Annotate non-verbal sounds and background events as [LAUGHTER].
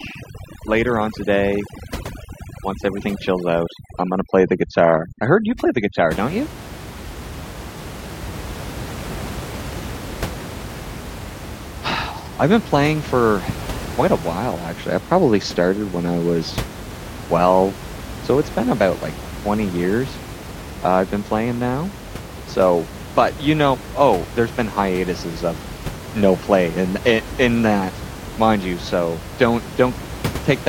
later on today, once everything chills out, I'm gonna play the guitar. I heard you play the guitar, don't you? [SIGHS] I've been playing for quite a while, actually. I probably started when I was 12, so it's been about like 20 years. uh, I've been playing now. So, but you know, oh, there's been hiatuses of no play in in, in that, mind you. So don't don't take